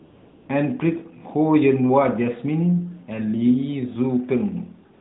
N Pritt Ho Yen Wah Jesmine and Lee Tzu Pheng